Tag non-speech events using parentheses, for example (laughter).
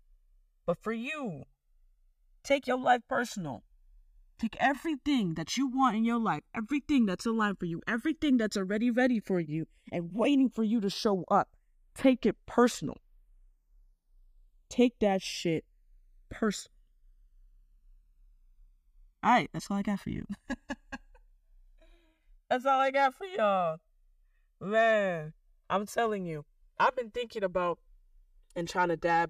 But for you, take your life personal. Take everything that you want in your life, everything that's aligned for you, everything that's already ready for you and waiting for you to show up. Take it personal. Take that shit personal. All right, that's all I got for you. (laughs) that's all I got for y'all. Man, I'm telling you, I've been thinking about and trying to dab